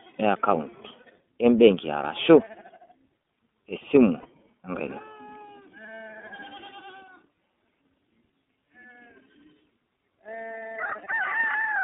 e akaunt e benki arahu esimu enkaina